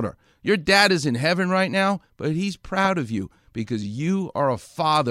Your dad is in heaven right now, but he's proud of you because you are a father